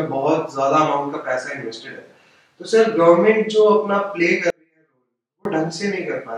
बहुत ज्यादा अमाउंट का पैसा इन्वेस्टेड है तो सर गवर्नमेंट जो अपना प्ले कर ढंग से नहीं कर पा